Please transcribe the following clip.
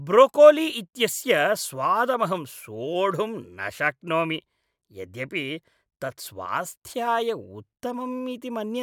Broccoli इत्यस्य स्वादमहं सोढुं न शक्नोमि, यद्यपि तत् स्वास्थ्याय उत्तमम् इति मन्यते।